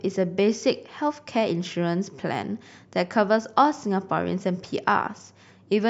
is a basic healthcare insurance plan that covers all Singaporeans and PRs even